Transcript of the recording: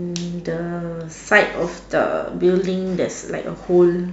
the fight of the building there's like a hole